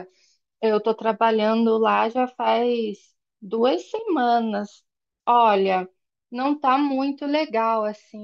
Eu estou trabalhando lá já faz duas semanas. Olha, não está muito legal assim,